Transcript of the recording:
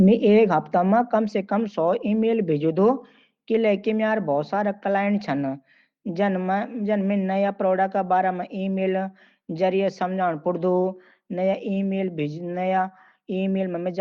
मैं एक हफ्ता मं कम स कम सौ ईमेल भेजूं, क्यूंकि मेरे बहुत सारे क्लाइंट्स हैं, जिंनै मैंनै नये प्रोडक्ट्स के बारे मं ईमेल के जरिए समझाणा पड़ता है। निजी ईमेल मैं